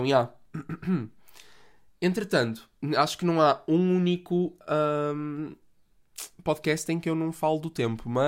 já. Yeah. Entretanto, acho que não há um único. Um, podcast em que eu não falo do tempo,